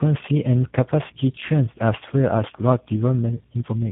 frequency and capacity trends as well as route development information.